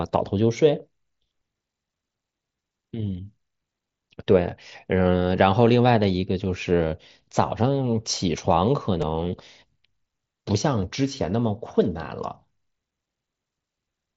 么，倒头就睡。嗯，对，嗯，然后另外的一个就是早上起床可能不像之前那么困难了。